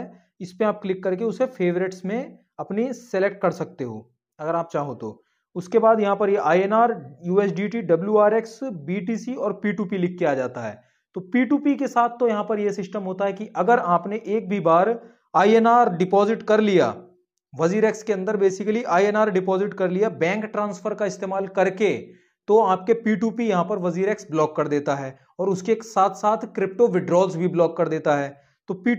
इस पर आप क्लिक करके उसे फेवरेट्स में अपनी सेलेक्ट कर सकते हो अगर आप चाहो तो उसके बाद यहाँ पर ये I N R U S D T W R X B T C और पी टू पी लिख के आ जाता है तो पी टू पी के साथ तो यहाँ पर ये सिस्टम होता है कि अगर आपने एक भी बार आई एन आर डिपॉजिट कर लिया वजीर एक्स के अंदर बेसिकली आईएनआर डिपॉजिट कर लिया बैंक ट्रांसफर का इस्तेमाल करके तो आपके पी टू पी यहाँ पर वजीर एक्स ब्लॉक कर देता है और उसके साथ साथ क्रिप्टो विड्रॉल्स भी ब्लॉक कर देता है तो पी